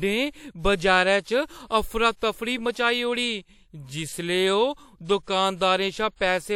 गुंडें बजारै च अफरा-तफरी मचाई ओड़ी जिसलै ओह् दुकानदारें शा पैसे